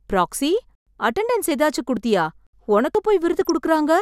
Proxy attendance ஏதாச்சு கொடுத்தியா, ஒனக்கு போய் விருது கொடுக்கறாங்க!